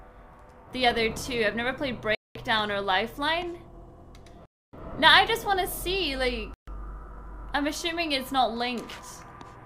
the other two. I've never played Breakdown or Lifeline. Now I just want to see, like, I'm assuming it's not linked